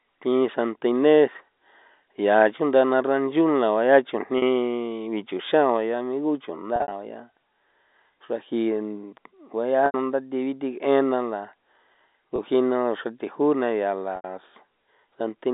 thi santa inés ya chunda na xranchu la baya chujni bichuxan ba ya amigo chunda ba ya xra ji kueya na nda thi bithi k'ena la kujino xra thi june ya la santa